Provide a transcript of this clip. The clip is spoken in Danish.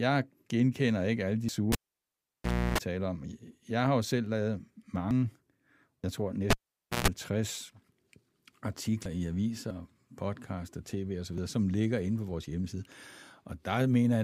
jeg genkender ikke alle de sure taler om. Jeg har jo selv lavet mange, jeg tror næsten 150 artikler i aviser, og tv osv., som ligger inde på vores hjemmeside. Og der mener jeg